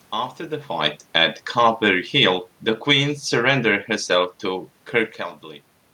After the fight at Carberry Hill the queen surrendered herself to Kirkcaldy.